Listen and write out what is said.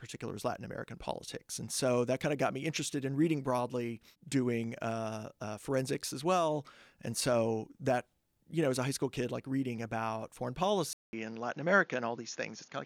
particular was Latin American politics, and so that kind of got me interested in reading broadly, doing uh, uh, forensics as well, and so that you know as a high school kid like reading about foreign policy and Latin America and all these things, it's kind